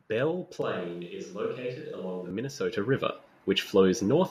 Belle Plaine is located along the Minnesota River, which flows